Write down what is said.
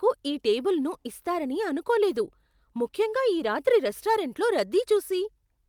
ఈ టేబులును ఇస్తారని అనుకోలేదు, ముఖ్యంగా ఈ రాత్రి రెస్టారెంట్లో రద్దీ చూసి.